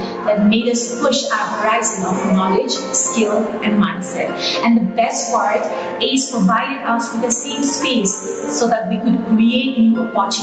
that made us push our horizon of knowledge, skill, and mindset. And the best part, ACE provided us with a safe space so that we could create new